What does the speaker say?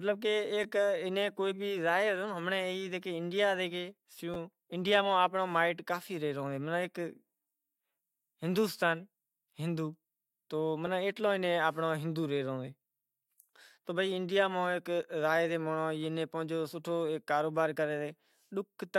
مطلب کہ ایک کو جائے تو امڑے انڈیا میں آنپڑا مائٹ کافی ہوئیں۔ مطلب ہندوستاں ہندو مطلب انڈیا میں مانڑو جائے سے سوٹھو کاروبار کرے سے۔ ڈوکھ